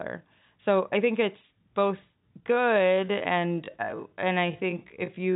other. So I think it's both good and uh, and I think if